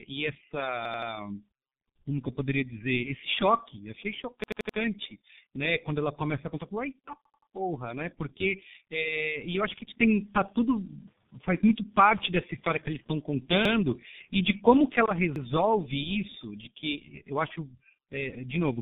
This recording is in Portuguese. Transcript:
e essa como que eu poderia dizer, esse choque, achei chocante, né, quando ela começa a contar, falou, eita porra, né, porque, é, e eu acho que isso tem, tá tudo, faz muito parte dessa história que eles estão contando, e de como que ela resolve isso, de que, eu acho, é, de novo,